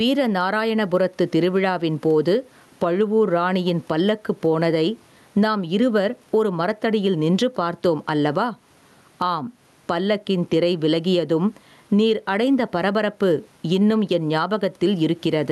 வீர நாராயணபுரத்து திருவிழாவின் போது பழுவூர் ராணியின் பல்லக்கு போனதை நாம் இருவர் ஒரு மரத்தடியில் நின்று பார்த்தோம் அல்லவா ஆம் பல்லக்கின் திரை விலகியதும் நீர் அடைந்த பரபரப்பு இன்னும் என் ஞாபகத்தில் இருக்கிறது.